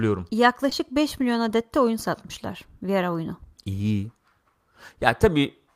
Yaklaşık 5 milyon adette oyun satmışlar. VR oyunu. İyi. Ya tabii